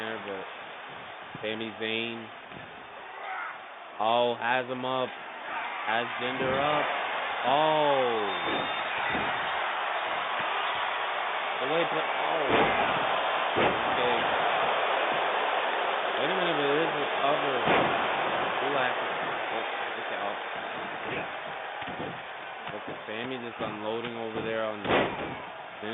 there, but Sami Zayn. Oh, has him up. Has Jinder up. Oh. The way, point of it is the cover. We'll have to look, out. Look, the Sammy just unloading over there on the